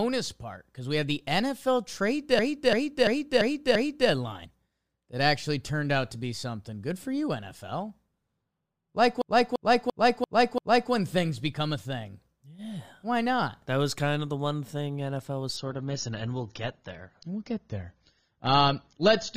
bonus part because we had the NFL trade deadline that actually turned out to be something. Good for you, NFL. Like when things become a thing. Yeah. Why not? That was kind of the one thing NFL was sort of missing, and we'll get there. We'll get there. Um, let's do World Series quick and then deadline, and then we'll preview